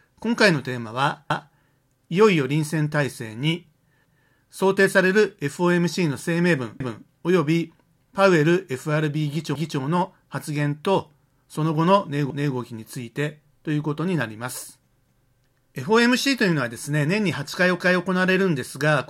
今回のテーマは、いよいよ臨戦体制に想定される FOMC の声明文及びパウエル FRB 議長の発言とその後の値動きについてということになります。FOMC というのはですね、年に8回行われるんですが、